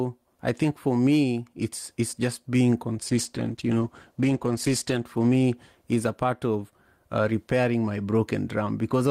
I think for me, it's it's just being consistent. You know, being consistent for me is a part of uh, repairing my broken drum because